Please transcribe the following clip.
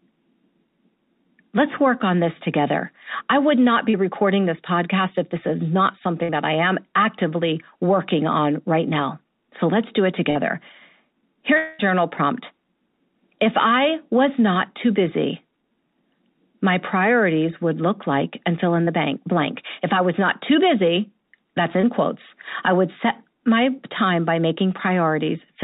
Let's work on this together. I would not be recording this podcast if this is not something that I am actively working on right now. So let's do it together. Here's journal prompt. If I was not too busy, my priorities would look like and fill in the bank blank. If I was not too busy, that's in quotes, I would set my time by making priorities, fill